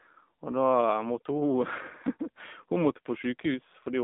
Og da måtte hun hun måtte på sjukehus fordi